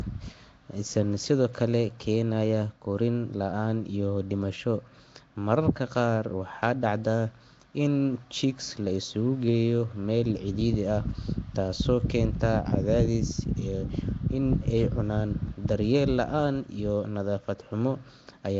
la’aan ayaa sidoo kale keenaya korriin la’aan iyo dhimasho. Mararka qaar, waxaa dhacda in chicks la isugu geeyo meel cidhiidhi ah taasoo keenta cadaadis iyo in ay is cunaan. Daryeel la’aan iyo nadaafad xumo ayaa